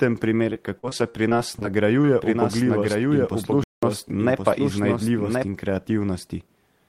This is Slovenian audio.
primer, kako se pri nas nagrajuje ubogljivost in poslušnost, ne pa iznajdljivosti in kreativnosti.